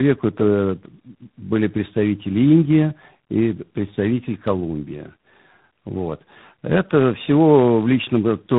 человеку это были представители Индии и представитель Колумбия. Вот. Это всего в личном